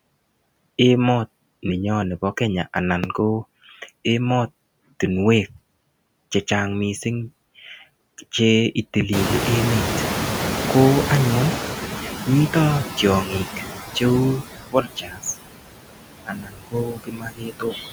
emoni nyo nepo Kenya ana ko emotunwek che chang mising cheitilili emet koanyun mito tiong'ik cheu valtures anan ko kimaketok